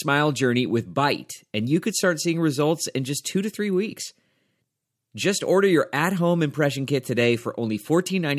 smile journey with Byte, and you could start seeing results in just two to three weeks. Just order your at home impression kit today for only $14.95